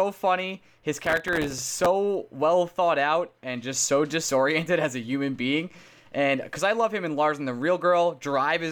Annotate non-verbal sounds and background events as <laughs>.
funny. His character is so well thought out and just so disoriented <laughs> as a human being. And because I love him in Lars and the Real Girl, Drive is